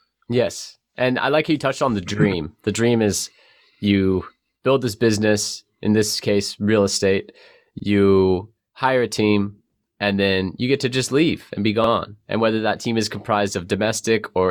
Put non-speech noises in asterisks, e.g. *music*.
Yes, and I like how you touched on the *clears throat* dream. the dream is you build this business, in this case, real estate, you hire a team, and then you get to just leave and be gone. And whether that team is comprised of domestic or